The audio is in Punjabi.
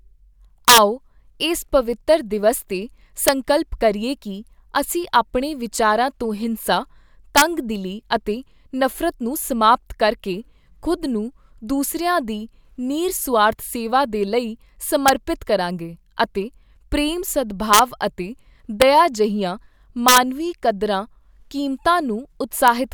ਆਓ, ਇਸ ਪਵਿੱਤਰ ਦਿਵਸ ਤੇ ਸੰਕਲਪ ਕਰੀਏ ਕਿ ਅਸੀਂ ਆਪਣੇ ਵਿਚਾਰਾਂ ਤੋਂ ਹਿੰਸਾ, ਤੰਗ-ਦਿਲੀ ਅਤੇ ਨਫ਼ਰਤ ਨੂੰ ਸਮਾਪਤ ਕਰਕੇ, ਖ਼ੁਦ ਨੂੰ ਦੂਸਰਿਆਂ ਦੀ ਨਿਰ-ਸੁਆਰਥ ਸੇਵਾ ਦੇ ਲਈ ਸਮਰਪਿਤ ਕਰਾਂਗੇ ਅਤੇ ਪ੍ਰੇਮ, ਸਦਭਾਵ ਅਤੇ ਦਇਆ ਜਿਹੀਆਂ ਮਾਨਵੀ ਕਦਰਾਂ ਕੀਮਤਾਂ ਨੂੰ ਉਤਸ਼ਾਹਿਤ